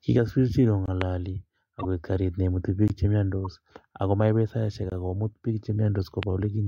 kigoos kipchirchir kongololi, agoit karit neimuti biik cheimnyasot ago maibet saishek ago muut chegiaumianso koba oleginyoen